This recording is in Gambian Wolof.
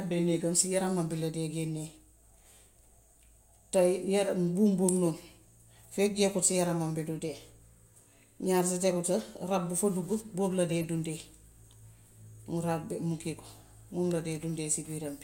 ràbbee néegam si yaramam bi la dee génnee. Tay yeneen buum boobu noonu feek jeexul si yaramam bi du dee. Ñaar sa tegu sa, rab bu fa duggu, boobu la dee dundee, mu ràbb mu kii ko. Moom la dee dundee si biiram bi.